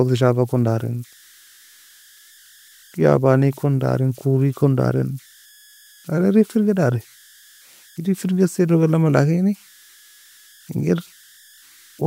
بوكسي shafa ekon dari ياباني ekon dari كوري ekon darin yani erein firgae dari erein firgae en سعر log elnamie laken engir